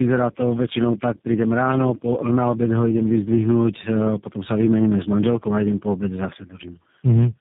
Vyzerá to väčšinou tak, prídem ráno, po, na obed ho idem vyzdvihnúť, uh, potom sa vymeníme s manželkou a idem po obede zase do džimu. Mm-hmm.